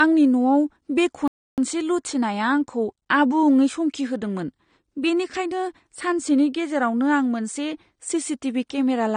आंनि न'आव बे खनसे लुथिनाया आंखौ आबुङै समखिहोदोंमोन, बेनिखायनो सानसेनि गेजेरावनो आं मोनसे सीसीटीवी केमेरा